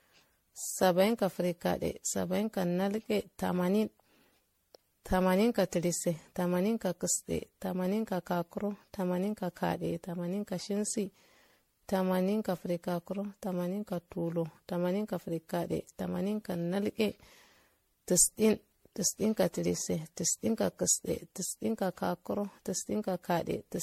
sainka grigade sabinkanalge tamanin tamanin kaltsie amannkakisde tamannka gakuro tamanin ka gade tamanin ka shensi tamanin ka grigakuro tamanink tulur amanin ka grigade tamanin ka nalge tisin tisinklise tisinkakisde tisinka gakuro tisinka gade